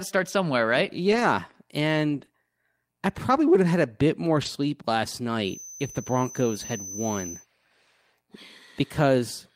to start somewhere, right? Yeah. And I probably would have had a bit more sleep last night if the Broncos had won. Because